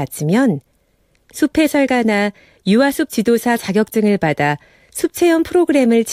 마치면 숲해설가나 유아숲 지도사 자격증을 받아 숲체험 프로그램을